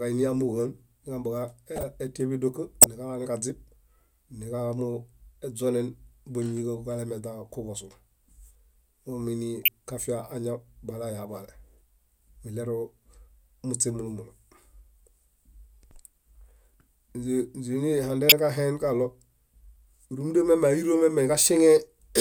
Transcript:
amooġo áon níġambeġatiḃedoka, niġalaniġaźib, niġambuźonen báñiġaġoġalemeźa kuḃosu. Momiinikafia añaw balaoyaḃale; iɭerumuśe múlu múlu. Ínźe źinihandekaheen kaɭo, rúmunda miame áiro miameġaŝeŋe